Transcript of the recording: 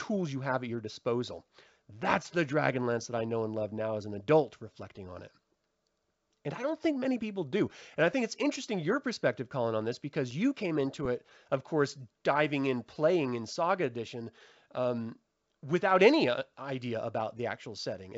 tools you have at your disposal. That's the Dragonlance that I know and love now as an adult reflecting on it. And I don't think many people do. And I think it's interesting your perspective, Colin, on this because you came into it, of course, diving in, playing in Saga Edition um, without any uh, idea about the actual setting.